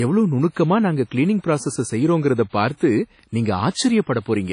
எவ்ளோ நுணுக்கமா நாங்க கிளீனிங் பிராசஸ செய்றோங்கிறத பார்த்து நீங்க ஆச்சரியப்படப் போறீங்க.